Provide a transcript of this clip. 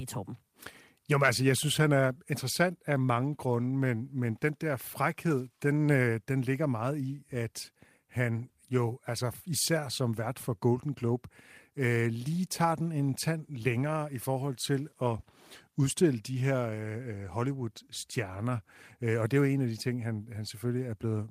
det, Torben? Jo, men altså, jeg synes, han er interessant af mange grunde, men, men den der frækhed, den, øh, den ligger meget i, at han jo, altså især som vært for Golden Globe, øh, lige tager den en tand længere i forhold til at udstille de her øh, Hollywood-stjerner. Øh, og det er jo en af de ting, han, han selvfølgelig er blevet